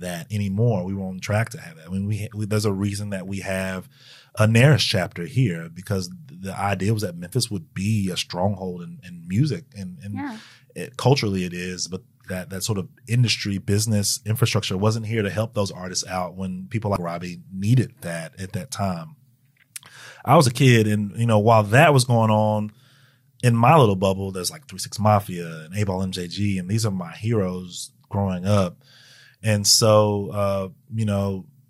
that anymore. We were on track to have that. I mean, we, we there's a reason that we have a NARAS chapter here because the idea was that Memphis would be a stronghold in, in music and, and yeah. it, culturally it is, but that that sort of industry business infrastructure wasn't here to help those artists out when people like Robbie needed that at that time. I was a kid, and you know, while that was going on in my little bubble, there's like Three Six Mafia and 8Ball MJG, and these are my heroes growing up. And so, uh, you know,